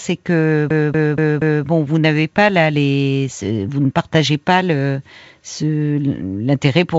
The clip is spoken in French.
c'est que bon, vous n'avez pas là les, vous ne partagez pas le l'intérêt pour